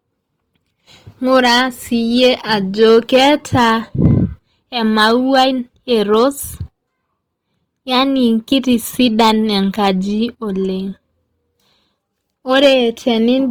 Ngura sie ajo keeta emauai ee rose yaani keitisidan enkaji oleng'. Ore tenidip